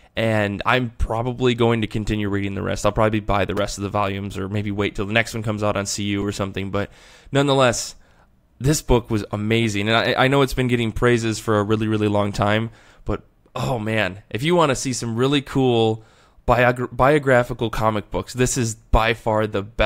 and I'm probably going to continue reading the rest. I'll probably buy the rest of the volumes or maybe wait till the next one comes out on CU or something. But nonetheless, this book was amazing. And I, I know it's been getting praises for a really, really long time, but oh man, if you want to see some really cool biogra- biographical comic books, this is by far the best